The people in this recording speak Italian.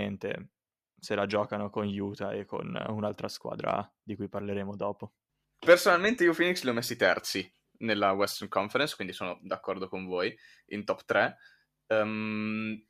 se la giocano con Utah e con un'altra squadra di cui parleremo dopo. Personalmente io Phoenix li ho messi terzi nella Western Conference, quindi sono d'accordo con voi, in top 3. Um, ehm,